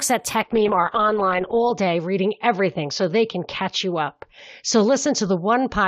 at Tech Meme are online all day reading everything so they can catch you up. So listen to the one